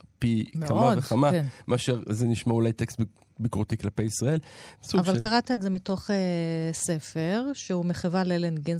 פי מאוד, כמה וכמה, כן. מאשר זה נשמע אולי טקסט ביקורתי כלפי ישראל. אבל ש... קראת את זה מתוך uh, ספר, שהוא מחווה לאלן